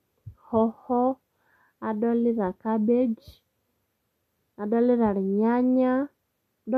hoho, adolita cabbage, adolita irnyanya